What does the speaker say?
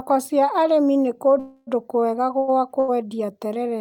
Thoko cia arĩmi nĩ kũndũ kwega gwa kũendia terere